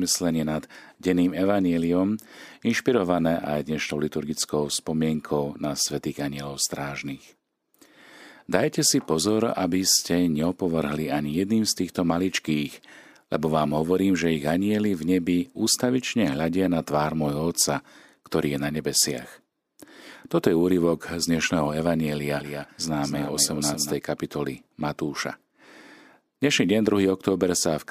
zamyslenie nad denným evaníliom, inšpirované aj dnešnou liturgickou spomienkou na svätých anielov strážnych. Dajte si pozor, aby ste neopovrhli ani jedným z týchto maličkých, lebo vám hovorím, že ich anieli v nebi ústavične hľadia na tvár môjho Otca, ktorý je na nebesiach. Toto je úryvok z dnešného evanielia známej 18. kapitoly Matúša. Dnešný deň 2. október sa v